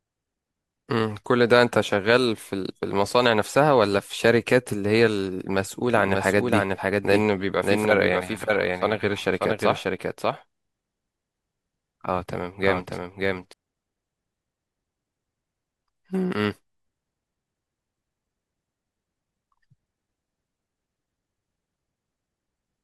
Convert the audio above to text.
امم كل ده انت شغال في ال- في المصانع نفسها ولا في شركات اللي هي المسؤولة عن الحاجات دي لان بيبقى في فرق يعني غالبا المصانع غير الشركات صح اه تمام جامد امم